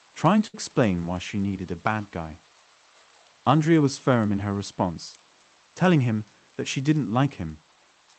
trying to explain why she needed a bad guy. Andrea was firm in her response, telling him that she didn't like him